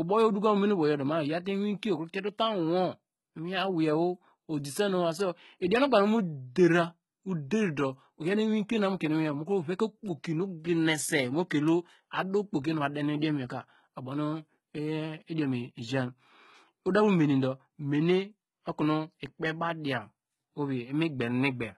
Ubow yor udoko mu me ne ubow yor ma okro yawte iwinkio okiete utam wowo idiom nu ogbanke mu dera uder du oyan iwinkio mu kro veke okpoki nu oginese mukelu adu okpoki yonu ovadenu idiom yor kar oyor uboro nu idiom yor ijan odamu menedu mene okonu ikpei bae diya ohovi imiger imiger